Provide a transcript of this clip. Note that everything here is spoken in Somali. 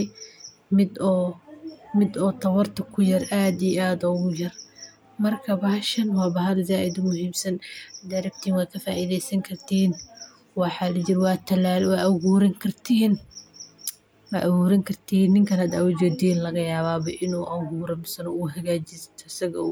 mid tawarta aad iyo aad ogu yar marka bahashan waa bahal said u muhiim san hadii arabtin waa ka faidhesan kartin hadii aa rabtin waa aburan kartin ninkan hada aa ujedin laga yawa in u aburto misne u hagajisto isaga.